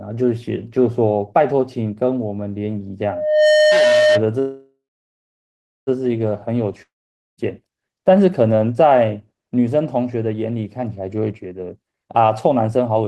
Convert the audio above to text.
然后就写就说拜托，请跟我们联谊这样。就我们觉得这是一个很有趣件，但是可能在女生同学的眼里看起来就会觉得啊，臭男生好恶